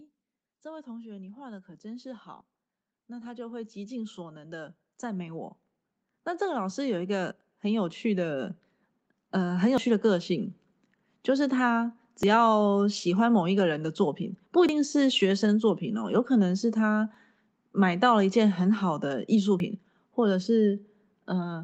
这位同学你画的可真是好。那他就会极尽所能的赞美我。那这个老师有一个很有趣的。呃，很有趣的个性，就是他只要喜欢某一个人的作品，不一定是学生作品哦，有可能是他买到了一件很好的艺术品，或者是呃